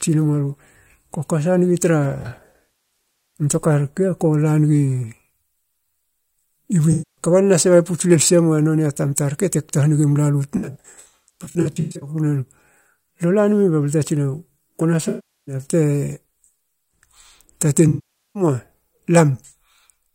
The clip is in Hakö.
tsine mualu ko kosangi tra mtokar rke kola nigi i buin kba lna sebe puts lel semua nona tamta rke te kto haniga mlalu tna batna tsi sokui nenu. lo lanmi me? Bte tsi nenum, "kona tina,"bte tatin emua